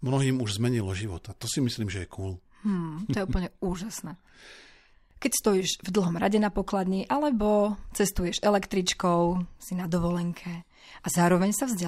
mnohým už zmenilo život. A to si myslím, že je cool. Hmm, to je úplne úžasné. Keď stojíš v dlhom rade na pokladni, alebo cestuješ električkou, si na dovolenke a zároveň sa